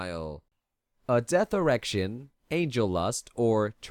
Ismail. A death erection, angel lust, or